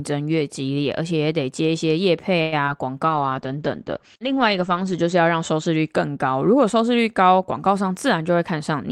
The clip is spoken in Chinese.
争越激烈，而且也得接一些业配啊、广告啊等等的。另外一个方式就是要让收视率更高。如果收视率高，广告商自然就会看上